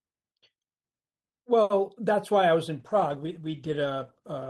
Well, that's why I was in Prague. We we did a, a